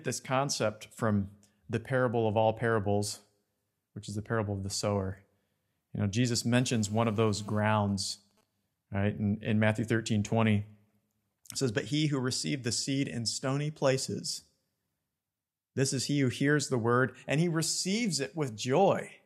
this concept from the parable of all parables which is the parable of the sower. You know, Jesus mentions one of those grounds, right? In, in Matthew 13, 20, it says, But he who received the seed in stony places, this is he who hears the word and he receives it with joy. And